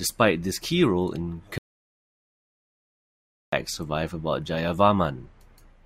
Despite this key role in facts survive about Jayavarman.